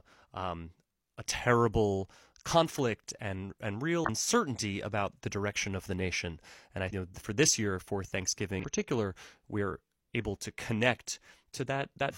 um, a terrible conflict and and real uncertainty about the direction of the nation. And I know for this year for Thanksgiving particular, we're able to connect to that that of